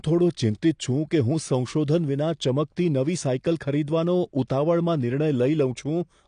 થોડો ચિંતિત છું કે હું સંશોધન વિના ચમકતી નવી સાયકલ ખરીદવાનો ઉતાવળમાં નિર્ણય લઈ લઉં છું